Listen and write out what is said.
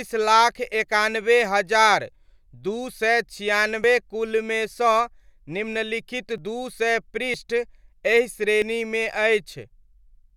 लाख एकानबे हजार दू सय छिआनबे कुलमे सँ निम्नलिखित दू सय पृष्ठ एहि श्रेणीमे अछि।